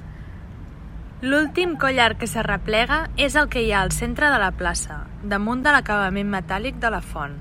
L'últim collar que s'arreplega és el que hi ha al centre de la plaça, damunt de l'acabament metàl·lic de la font.